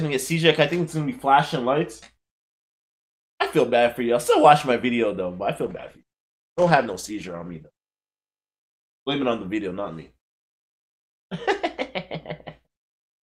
gonna get seizure. I think it's gonna be flashing lights. I feel bad for y'all. Still watch my video though, but I feel bad for you. Don't have no seizure on me though. Blame it on the video, not me.